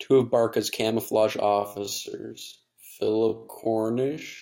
Two of Barkas's camouflage officers, Phillip Cornish